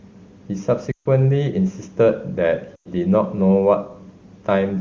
he subsequently insisted that did not know what time